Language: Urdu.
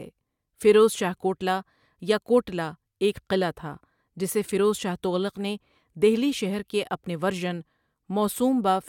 فیروز شاہ کوٹلہ یا کوٹلہ ایک قلعہ تھا جسے فیروز شاہ تغلق نے دہلی شہر کے اپنے ورژن، موسوم بہ